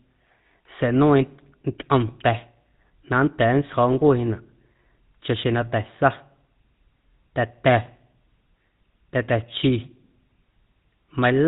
sa̱a̱ nmeiiⁿ ntꞌom ta̱ na nnda̱a̱ nntsjo̱o̱ ncueenaꞌ chaꞌxjeⁿ na ta̱sa, ta̱ta̱, ta̱ta̱ chi, meilom,